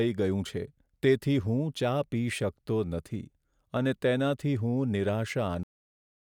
થઈ ગયું છે તેથી હું ચા પી શકતો નથી અને તેનાથી હું નિરાશા